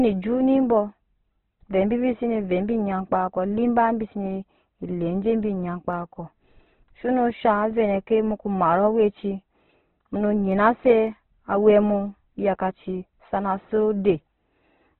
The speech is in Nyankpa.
ne ejut nibɔ ovɛ bi sene vɛ binyankpa kɔ aliba bi se ne lee je binyanka ko shone shaŋ avɛ deke mu ko mat awɛ ci muno nyina se awɛ mu yakaci sana set ode